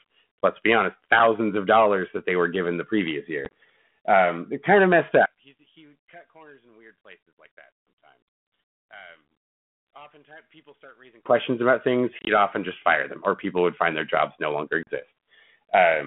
let's be honest, thousands of dollars that they were given the previous year. Um, it kind of messed up. He's he cut corners in weird places like that sometimes. Um, oftentimes, people start raising questions about things. He'd often just fire them, or people would find their jobs no longer exist. Um,